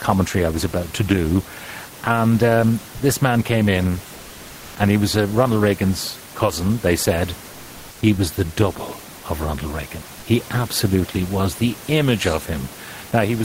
commentary I was about to do. And um, this man came in, and he was uh, Ronald Reagan's cousin, they said. He was the double of Ronald Reagan. He absolutely was the image of him. Now, he was